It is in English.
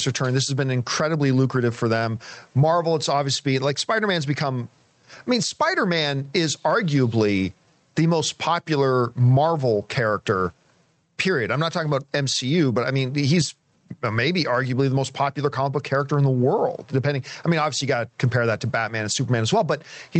return. This has been incredibly lucrative for them. Marvel, it's obviously like Spider Man's become, I mean, Spider Man is arguably the most popular Marvel character, period. I'm not talking about MCU, but I mean, he's uh, maybe arguably the most popular comic book character in the world, depending. I mean, obviously, you got to compare that to Batman and Superman as well, but he's